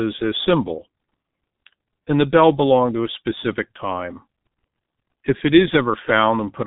a symbol. And the bell belonged to a specific time, if it is ever found and put